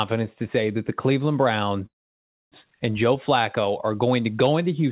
confidence to say that the Cleveland Browns and Joe Flacco are going to go into